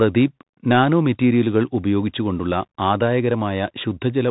Pradeep nano മെറ്റീരിയലുകൾ ഉപയോഗിച്ചു കൊണ്ടുള്ള ആദായകരമായ ശുദ്ധജല